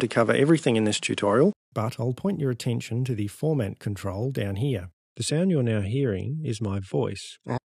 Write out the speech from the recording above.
to cover everything in this tutorial, but I'll point your attention to the format control down here. The sound you're now hearing is my voice. Uh,